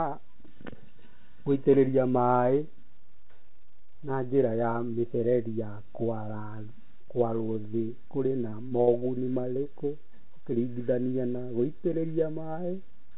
Gũitĩrĩria maaĩ na njĩra ya miberethi ya kwarwo thĩ kũri na moguni marĩkũ ũkĩringithania na gũitĩrĩria maaĩ